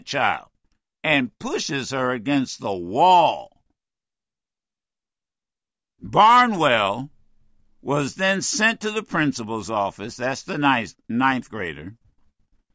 child and pushes her against the wall. Barnwell was then sent to the principal's office, that's the ninth, ninth grader,